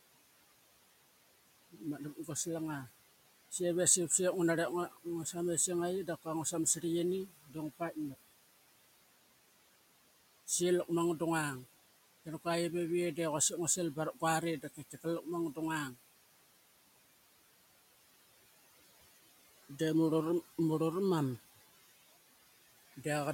Ngua matna vat guaslang saiep viasai ngurep nguatas ama essing dap qua ama sritirang dungua paitmat saiep lakmangua dangung toqar qu, iv iye quasik ngua sil barak guari dap katika lakmangua. Dangung de mur ura mam deqa